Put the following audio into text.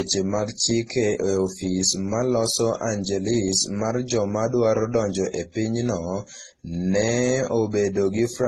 weche mag chike e ofis ma Los Angeles mar joma dwaro donjo e pinyno, ne obedo gi